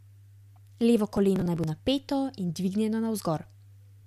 Levo koleno naj bo napeto in dvignjeno navzgor.